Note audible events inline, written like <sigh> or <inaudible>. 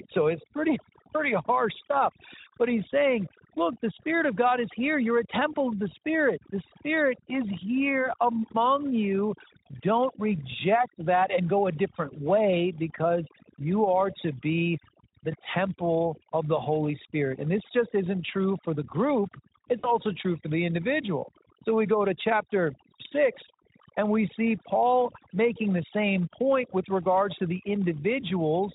So it's pretty <laughs> pretty harsh stuff. But he's saying, look, the Spirit of God is here. You're a temple of the Spirit. The Spirit is here among you. Don't reject that and go a different way because you are to be the temple of the Holy Spirit. And this just isn't true for the group, it's also true for the individual. So we go to chapter six. And we see Paul making the same point with regards to the individuals